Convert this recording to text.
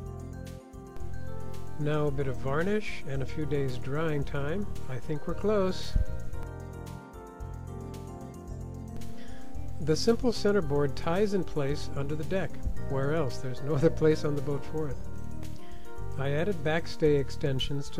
Now a bit of varnish and a few days drying time. I think we're close. The simple centerboard ties in place under the deck. Where else? There's no other place on the boat for it. I added backstay extensions to